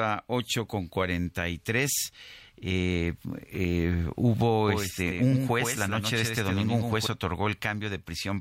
8.43. Ah, eh, eh, hubo este un juez la noche de este domingo un juez otorgó el cambio de prisión